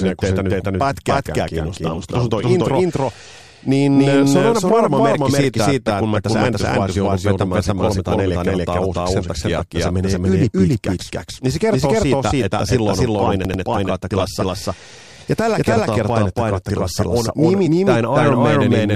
kun se teitä nyt kun pätkääkään kiinnostaa. Mutta kun tuossa on tuo intro, niin äh, se on aina varma merkki siitä, että kun mä tässä äänitysvaiheessa joudun vetämään sen kolme tai neljä kertaa uusiksi sen takia, että se menee ylipitkäksi, niin se kertoo siitä, että silloin on painetta kattilassa. Ja tällä kertaa painetta kattilassa on nimittäin Iron Maidenin